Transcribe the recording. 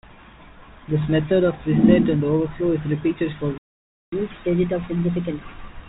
This method of reset and overflow is repeated for each digit of significance.